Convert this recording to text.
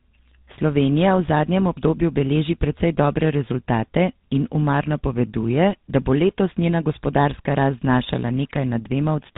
Slovenija v zadnjem obdobju beleži precej dobre rezultate in Umar napoveduje, da bo letos njena gospodarska rast znašala nekaj nad dvema